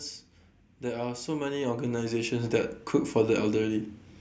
there are so many organisations that cook for the elderly